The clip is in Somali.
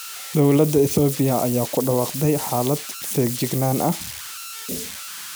Dowladda Itoobiya ayaa ku dhawaaqday xaalad feejignaan ah